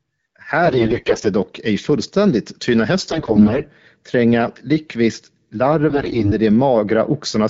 Här i lyckas det dock ej fullständigt, ty när hästen kommer tränga likvist larver in i de magra oxarnas